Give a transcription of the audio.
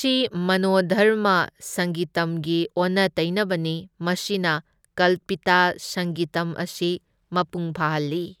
ꯃꯅꯣꯙꯔꯃ ꯁꯪꯒꯤꯇꯝꯒꯤ ꯑꯣꯟꯅ ꯇꯩꯅꯕꯅꯤ, ꯃꯁꯤꯅ ꯀꯜꯄꯤꯇꯥ ꯁꯪꯒꯤꯇꯝ ꯑꯁꯤ ꯃꯄꯨꯡ ꯐꯥꯍꯜꯂꯤ꯫